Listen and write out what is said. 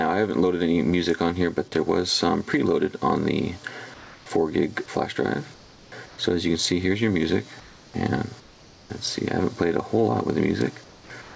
now I haven't loaded any music on here but there was some preloaded on the 4 gig flash drive so as you can see here's your music and let's see I haven't played a whole lot with the music